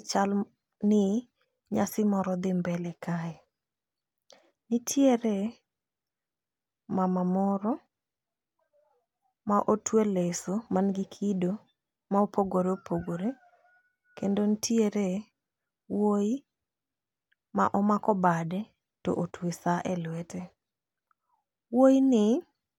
chal ni nyasi moro dhi mbele kae. Nitiere mama moro ma otwe leso man gi kido ma opogore opogore kendo ntiere wuoyi ma omako bade to otwe saa e lwete. Wuoyi ni